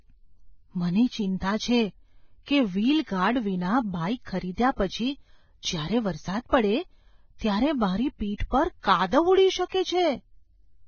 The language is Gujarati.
મને ચિંતા છે કે વ્હીલ ગાર્ડ વિના બાઇક ખરીદ્યા પછી જ્યારે વરસાદ પડે ત્યારે મારી પીઠ પર કાદવ ઉડી શકે છે.